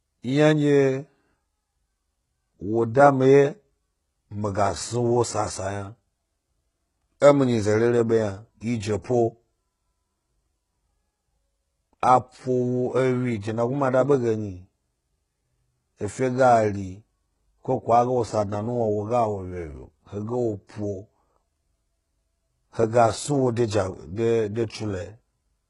Yna nɗye wo da mi wye mi ga snu wo sasa yna e mi nyize rere be yna, yi jebo. A po wo, wwyi jenagnu ma da ɓe ge nyi, efe gari ko kwa a ga wo sa dna wuwna wo ga wo wyowyo, he go wo po he ga snu wode tsulayi.